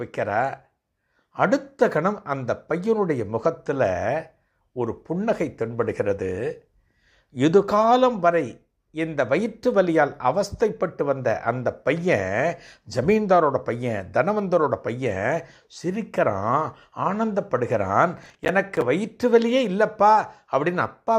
வைக்கிறா அடுத்த கணம் அந்த பையனுடைய முகத்தில் ஒரு புன்னகை தென்படுகிறது இது காலம் வரை இந்த வயிற்று வலியால் அவஸ்தைப்பட்டு வந்த அந்த பையன் ஜமீன்தாரோட பையன் தனவந்தரோட பையன் சிரிக்கிறான் ஆனந்தப்படுகிறான் எனக்கு வயிற்று வலியே இல்லைப்பா அப்படின்னு அப்பாவை